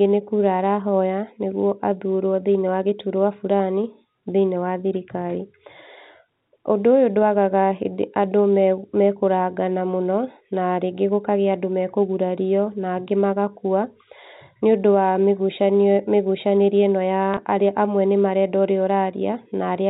nĩ kura arahoya nĩguo athurwo thĩinĩ wa gĩturwa fulani thĩinĩ wa thirikari. Ũndũ ũyũ ndwagaga hĩndĩ andũ mekũ makũrangana mũno na rĩngĩ gũkagĩa na andũ mekũgurario na angĩ megũkua nĩũndũ wa mĩgucanio mĩgucanĩrie ĩno ya arĩa amwe nĩmarenda ũrĩa ũraria na arĩa